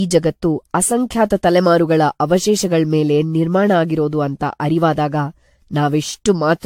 ಈ ಜಗತ್ತು ಅಸಂಖ್ಯಾತ ತಲೆಮಾರುಗಳ ಅವಶೇಷಗಳ್ಮೇಲೆ ನಿರ್ಮಾಣ ಆಗಿರೋದು ಅಂತ ಅರಿವಾದಾಗ ನಾವ್ ಎಷ್ಟ್